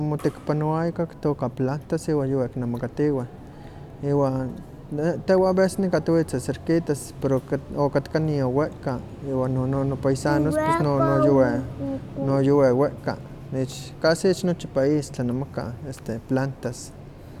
tekipanowa ika kitooka plantas, iwa yuwih kinemakatiweh, iwan tehwan a veces nikan tiwitzeh cerquitas, pero okat- okatka nion wehka, iwan nono no paisanos no yuwih, no yuwih wehka casi ich nochi país tlanemakah plantas.